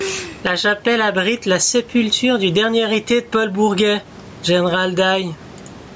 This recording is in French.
La chapelle abrite la sépulture du dernier héritier de Paul Bourget, le général Daille.